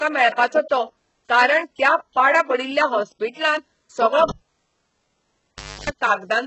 मेळपाचो तो, कारण त्या पाडा पडिल्ल्या हॉस्पिटलान सगळो कागदांचो.